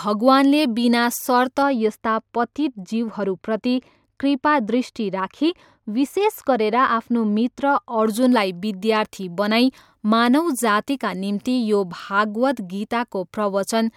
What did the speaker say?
भगवानले बिना सर्त यस्ता पतित जीवहरूप्रति कृपादृष्टि राखी विशेष गरेर आफ्नो मित्र अर्जुनलाई विद्यार्थी बनाई मानव जातिका निम्ति यो भागवत् गीताको प्रवचन